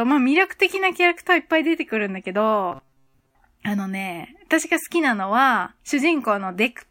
まあ魅力的なキャラクターいっぱい出てくるんだけど、あのね、私が好きなのは、主人公のデク